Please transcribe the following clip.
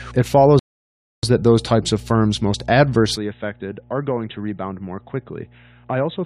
it follows that those types of firms most adversely affected are going to rebound more quickly. I also